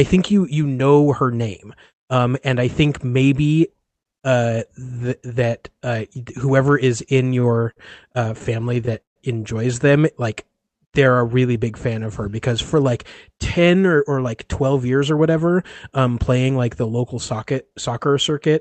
think you you know her name. Um, and I think maybe uh, th- that uh, whoever is in your uh, family that enjoys them, like they're a really big fan of her because for like 10 or, or like 12 years or whatever um, playing like the local socket soccer circuit